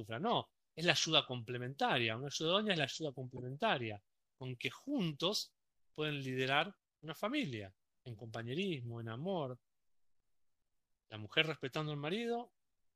pantuflas. No, es la ayuda complementaria. Una ayuda idónea es la ayuda complementaria, con que juntos pueden liderar una familia, en compañerismo, en amor. La mujer respetando al marido,